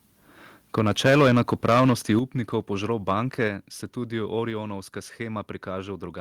Ko načelo enakopravnosti upnikov požro banke, se tudi orionovska shema prikaže v